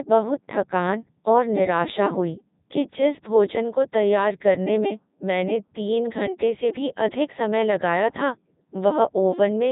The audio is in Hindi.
बहुत थकान और निराशा हुई कि जिस भोजन को तैयार करने में मैंने तीन घंटे से भी अधिक समय लगाया था, वह ओवन में